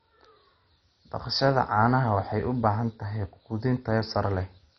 Dhaqashada caanaha waxay u baahan tahay quudin tayo sare leh.